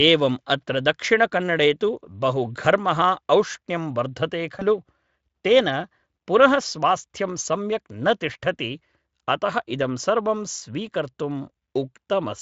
एवम् अत्र दक्षिणकन्नडे तु बहुघर्मः औष्ण्यं वर्धते खलु तेन पुनः स्वास्थ्यं सम्यक् न तिष्ठति अतः इदं सर्वं स्वीकर्तुम् उक्तमस्ति